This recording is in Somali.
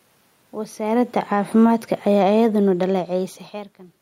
Wasaaradda caafimaadka ayaa iyaduna dhaleecaysay xeerkan.